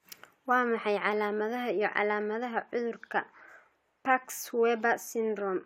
Waa maxay calaamadaha iyo calaamadaha cudurka Parkes Weber syndrome?